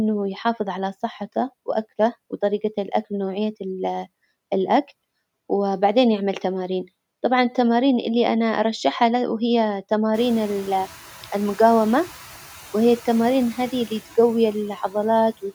إنه يحافظ على صحته وأكله وطريجة الأكل ونوعية ال الأكل، وبعدين يعمل تمارين، طبعا التمارين اللي أنا أرشحها له وهي تمارين ال- المجاومة، وهي التمارين هذي اللي تجوي العظلات